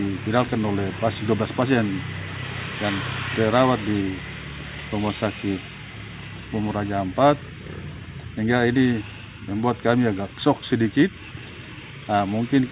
diviralkan oleh pasien 12 pasien yang terawat di rumah sakit Umur Raja 4 sehingga ini membuat kami agak shock sedikit nah, mungkin ke